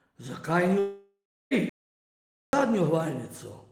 Zakaj ni zadnjo hvalnico?